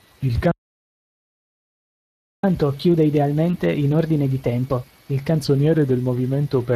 Il canto "chiude idealmente, in ordine di tempo, il canzoniere del movimento